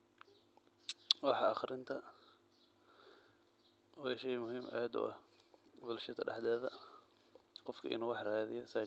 Wixi muhiim uah bulshada dhexdeda qofka inu radiyo